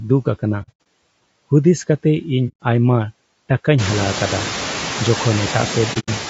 ᱫᱩᱠ ᱟᱠᱟᱱᱟ, ᱦᱩᱫᱤᱥ ᱠᱟᱛᱮ ᱤᱧ ᱟᱭᱢᱟ ᱴᱟᱠᱟᱧ ᱦᱟᱞᱟ ᱟᱠᱟᱫᱟ ᱡᱚᱠᱷᱚᱱ ᱮᱴᱟᱜ ᱥᱮᱫ ᱤᱧ